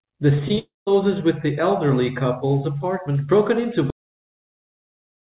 The scene closes with the elderly couple's apartment broken into by